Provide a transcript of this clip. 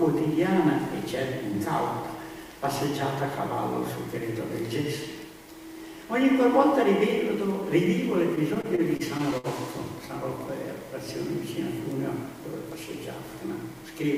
quotidiana e certo incauta passeggiata a cavallo sul territorio del Gesso. Ogni volta rivedo, rivivo l'episodio di San Rocco, San Rocco è la frazione vicina a Cuneo dove passeggiava,